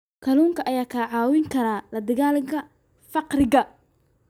Kalluunka ayaa kaa caawin kara la dagaalanka faqriga.